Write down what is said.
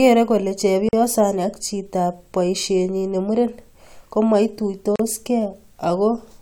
Mokerei kole cheyosani ak chitap boisienyi ne muren komoituitoskei ako